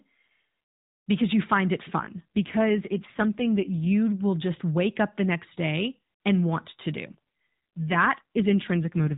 because you find it fun, because it's something that you will just wake up the next day and want to do. That is intrinsic